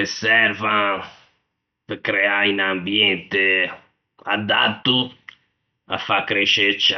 servan pe creâ un ambiente adatto à fâ cresce e